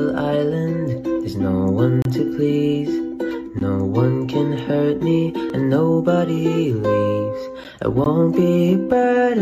island, there's no one to please No one can hurt me, and nobody leaves I won't be a burden,